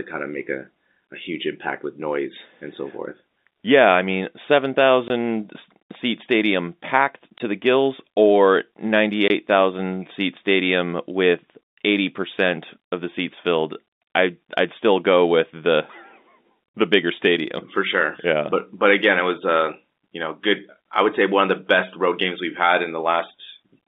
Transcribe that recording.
kind of make a a huge impact with noise and so forth. Yeah, I mean, 7,000 seat stadium packed to the gills or 98,000 seat stadium with 80% of the seats filled. I I'd, I'd still go with the the bigger stadium. For sure. Yeah. But but again, it was uh, you know, good I would say one of the best road games we've had in the last